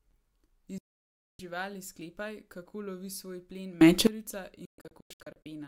živali sklepaj, kako lovi svoj plen mečarica in kako škarpena.